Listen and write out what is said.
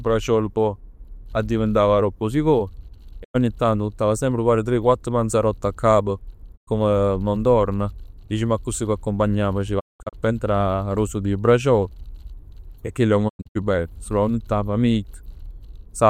braciola ca pò addiventav 'o second e ogni tanto vuttav semp tre o quatt panzerott a capo, come contorno, dicimm accussì p' accompagnà. M' facev 'a scarpett cu 'o sugo d' 'a braciol e chell è 'o moment chiù bell. Si truvav tutt 'a famiglia. Sai